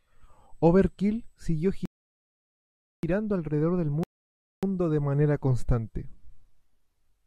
Overkill siguió girando alrededor del mundo de manera constante.